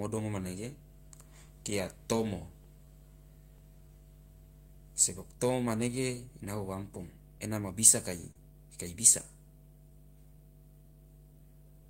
tomodongo manege kia tomo sebab tomo manege inao ampong ena ma bisa kai kai bisa